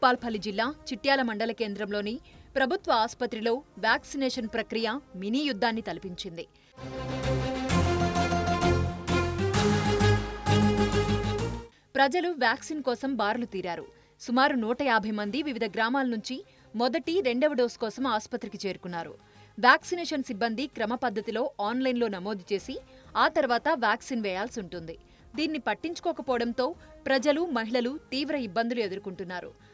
భూపాల్పల్లి జిల్లా చిట్యాల మండల కేంద్రంలోని ప్రభుత్వ ఆసుపత్రిలో వ్యాక్సినేషన్ ప్రక్రియ మినీ యుద్ధాన్ని తలపించింది ప్రజలు వ్యాక్సిన్ కోసం బారులు తీరారు సుమారు నూట యాభై మంది వివిధ గ్రామాల నుంచి మొదటి రెండవ డోస్ కోసం ఆసుపత్రికి చేరుకున్నారు వ్యాక్సినేషన్ సిబ్బంది క్రమ పద్ధతిలో ఆన్లైన్లో నమోదు చేసి ఆ తర్వాత వ్యాక్సిన్ వేయాల్సి ఉంటుంది దీన్ని పట్టించుకోకపోవడంతో ప్రజలు మహిళలు తీవ్ర ఇబ్బందులు ఎదుర్కొంటున్నారు